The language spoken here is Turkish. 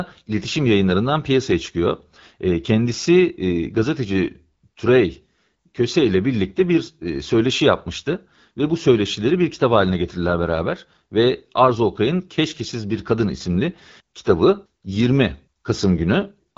iletişim yayınlarından piyasaya çıkıyor. E, kendisi e, gazeteci Trey Köse ile birlikte bir e, söyleşi yapmıştı ve bu söyleşileri bir kitap haline getirdiler beraber ve Arzu Okay'ın Keşkesiz Bir Kadın isimli kitabı 20 Kasım günü